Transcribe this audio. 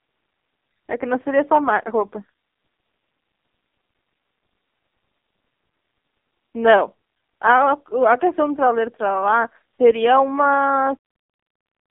É que não seria só ma- roupa. Não. A, a questão do traleiro tralalá seria uma espécie de coleção,